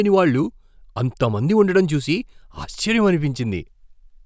లేని వాళ్ళు అంతమంది ఉండడం చూసి ఆశ్చర్యమనిపించింది.